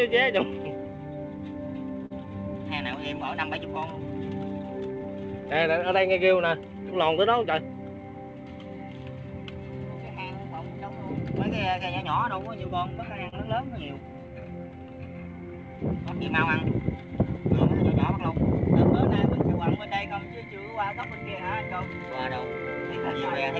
chế rồi hè nào em bỏ năm bảy chục con nè ở đây nghe kêu nè trong lòn tới đó trời cái hang mấy cái, cái nhỏ nhỏ đâu có nhiều con có cái hang lớn lớn có nhiều không gì mau ăn nhỏ nhỏ nhỏ bắt luôn đợt bữa nay mình sẽ quặn bên đây không chứ chưa qua góc bên kia hả anh không qua đâu thấy nhiều nè thấy